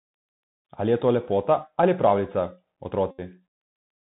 Ali je to lepota ali pravljica, otroci?